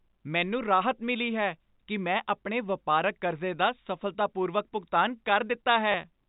ਮੈਨੂੰ ਰਾਹਤ ਮਿਲੀ ਹੈ ਕਿ ਮੈਂ ਆਪਣੀ ਵਪਾਰਕ ਕਰਜ਼ੇ ਦਾ ਸਫ਼ਲਤਾਪੂਰਵਕ ਭੁਗਤਾਨ ਕਰ ਦਿੱਤਾ ਹੈ।